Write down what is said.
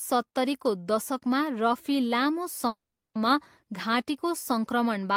सत्तरीको दशकमा रफी लामो समयसम्म घाँटीको सङ्क्रमणबाट